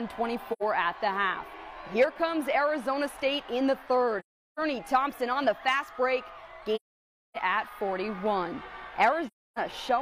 31-24 at the half. Here comes Arizona State in the third. Journey Thompson on the fast break. Game at 41. Arizona showing